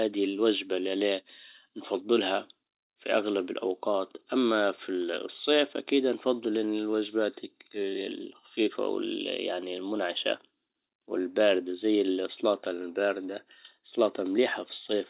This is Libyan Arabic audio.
الوجبة اللى نفضلها في اغلب الاوقات اما في الصيف اكيد نفضل الوجبات الخفيفة يعني والمنعشة والباردة زي السلاطة الباردة السلاطة مليحة في الصيف